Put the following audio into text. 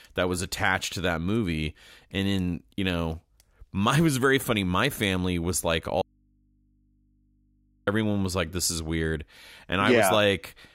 that was attached to that movie. And in, you know, my was very funny. My family was like all everyone was like, "This is weird," and I yeah. was like,